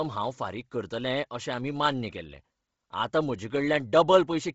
हांव फारीक करतलें अशें आमी मान्य केल्ले. आतां म्हजेकडल्यान डबल पयशें